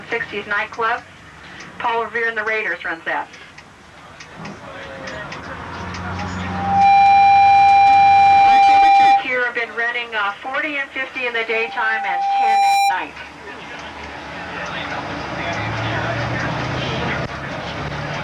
60s nightclub. Paul Revere and the Raiders runs that. Our temperatures here have been running uh, 40 and 50 in the daytime and 10 at night.